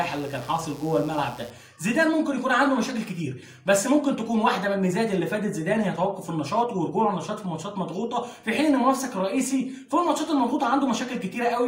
اللي كان حاصل جوه الملعب ده زيدان ممكن يكون عنده مشاكل كتير بس ممكن تكون واحده من الميزات اللي فادت زيدان هي توقف النشاط ورجوع النشاط في ماتشات مضغوطه في حين ان منافسك الرئيسي في الماتشات المضغوطه عنده مشاكل كتيره قوي